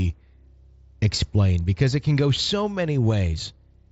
explained because it can go so many ways.